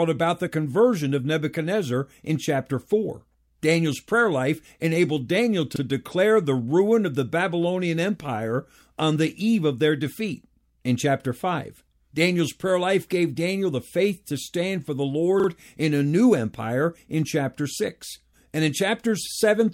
about the conversion of Nebuchadnezzar in chapter 4. Daniel's prayer life enabled Daniel to declare the ruin of the Babylonian Empire on the eve of their defeat in chapter 5. Daniel's prayer life gave Daniel the faith to stand for the Lord in a new empire in chapter 6. And in chapters 7